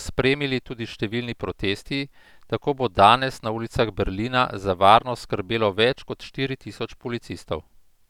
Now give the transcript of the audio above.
pospremili tudi številni protesti, tako bo danes na ulicah Berlina za varnost skrbelo več kot štiri tisoč policistov.